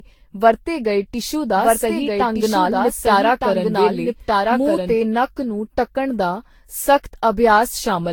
ਵਰਤੇ ਗਏ ਟਿਸ਼ੂ ਦਾ ਸਹੀ ਢੰਗ ਨਾਲ ਨਿਪਟਾਰਾ ਕਰਨ ਵੇਲੇ ਮੂੰਹ ਤੇ ਨੱਕ ਨੂੰ ਢੱਕਣ ਦਾ ਸਖਤ ਅਭਿਆਸ ਸ਼ਾਮਲ